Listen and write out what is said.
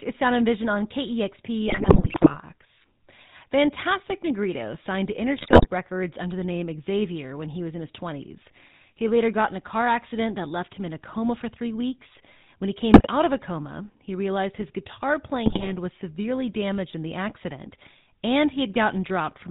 is Sound and Vision on KEXP. I'm Emily Fox. Fantastic Negrito signed to Interscope Records under the name Xavier when he was in his 20s. He later got in a car accident that left him in a coma for three weeks. When he came out of a coma, he realized his guitar playing hand was severely damaged in the accident, and he had gotten dropped from